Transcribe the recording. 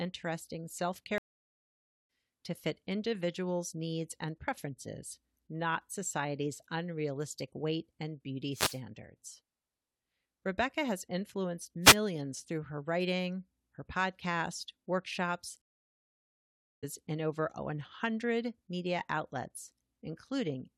interesting self care to fit individuals' needs and preferences, not society's unrealistic weight and beauty standards. Rebecca has influenced millions through her writing, her podcast, workshops, in over 100 media outlets, including